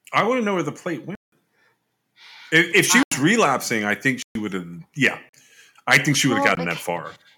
I want to know where the plate went. If, if she um, was uh. relapsing, I think would have. Yeah, I think she would have well, gotten because, that far.